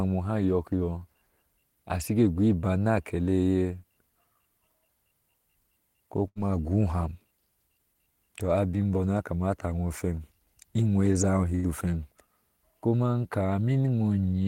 ewɔɔ ha yokiyɔ asiki goo iban na akeleye ko kuma ago oham, to abin bono akama wɔɔ feŋ inwɔɔ izawɔɔ hidi feŋ isuma kamin wɔɔ nyi